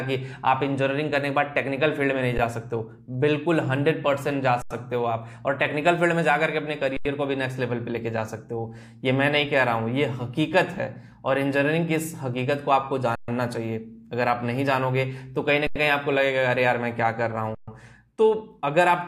कि आप इंजीनियरिंग करने के बाद टेक्निकल फील्ड में नहीं जा सकते हो बिल्कुल हंड्रेड जा सकते हो आप और टेक्निकल फील्ड में जा के अपने करियर को भी नेक्स्ट लेवल पर लेके जा सकते हो ये मैं नहीं कह रहा हूँ ये हकीकत है और इंजीनियरिंग की इस हकीकत को आपको जानना चाहिए अगर आप नहीं जानोगे तो कहीं ना कहीं आपको लगेगा अरे यार मैं क्या कर रहा हूँ तो अगर आप